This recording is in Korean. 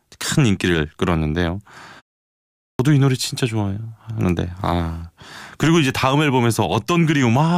큰 인기를 끌었는데요. 저도 이 노래 진짜 좋아요. 하는데 아. 그리고 이제 다음 앨범에서 어떤 그리움 아